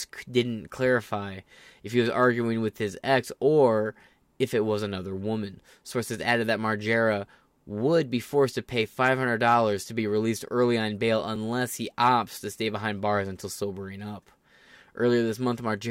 didn't clarify if he was arguing with his ex or if it was another woman. Sources added that Margera would be forced to pay $500 to be released early on bail unless he opts to stay behind bars until sobering up. Earlier this month, Margera